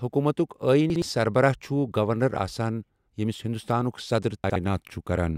حکومتُک آئینی سربراہ چھُ گورنر آسان یَمِس ہندوستانُک صدر تعیِنات چھُ کران۔